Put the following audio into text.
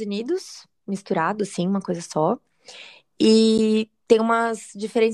Unidos misturado, assim, uma coisa só. E tem umas diferenças